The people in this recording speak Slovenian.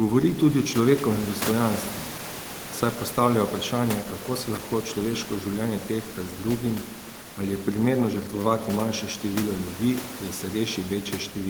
Govori tudi o človekovem dostojanstvu, saj postavlja vprašanje, kako se lahko človeško življenje tehta z drugim, ali je primerno žrtvovati manjše število ljudi, da se reši večje